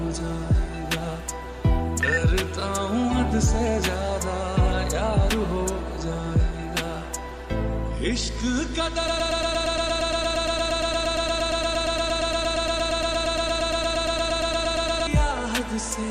जाएगा डरता हूँ हद से ज्यादा यार हो जाएगा इश्क का दरिया हद से